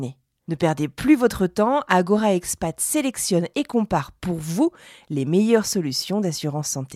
Ne perdez plus votre temps, Agora Expat sélectionne et compare pour vous les meilleures solutions d'assurance santé.